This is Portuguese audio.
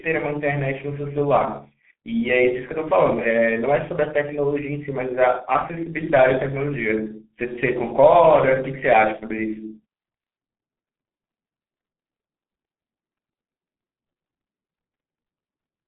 ter uma internet no seu celular. E é disso que eu estou falando. É, não é sobre a tecnologia em si, mas a acessibilidade à tecnologia. Você, você concorda? O que, que você acha sobre isso?